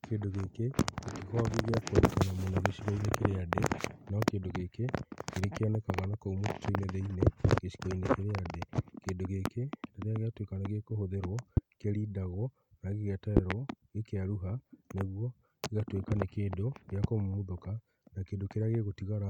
Kĩndũ gĩkĩ nĩ gĩkoragwo gĩa kuoneka mũno gĩcigo-inĩ kĩrĩa ndĩ, no kĩndũ gĩkĩ nĩ gĩkĩonekanaga na kou mũtitũ-inĩ thĩ-inĩ gĩcigo-inĩ kĩrĩa ndĩ. Kĩndũ gĩkĩ rĩrĩa gĩatuĩka nĩ gĩkũhũthĩrwo, nĩ kĩrindagwo na gĩgetererwo gĩkeruha, kũguo, gĩgatuĩka nĩ kĩndũ gĩa kũmumuthũka na kĩndũ kĩrĩa gĩgũtigara